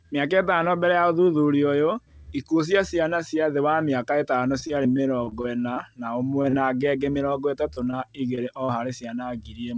Mĩaka ĩtano mbele ya ũthuthuria ũyũ, ikuũ cia ciana cia thĩ wa mĩaka ĩtano ciarĩ mĩrongo ĩna na ũmwe na ngenge mĩrongo ĩtatũ na igĩrĩ ooharĩ ciana ngiri